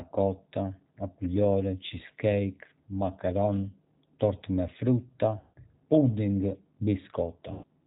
cotta, akullore, cheesecake, makaron, tortë me fruta, puding dhe biskota. Çdo ëmbëlsirë ka shijen e saj unike dhe shpesh shërbehet në raste speciale.